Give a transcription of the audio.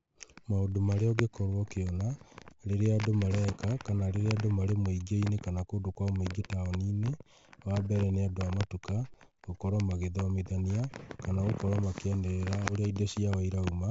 Maũndũ marĩa ũngĩkorwo ũkĩona rĩrĩa andũ mareka kana rĩrĩa andũ marĩ mũingĩ-inĩ kana kũndũ kwa mũingĩ taũni-inĩ, wa mbere nĩ andũ a matuka gũkorwo magĩthomithania, kana gũkorwo makĩanĩrĩra ũrĩa indo ciao irauma,